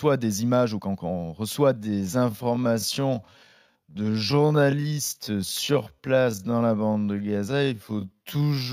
des images ou quand, on reçoit des informations de journalistes sur place dans la bande de Gaza, il faut toujours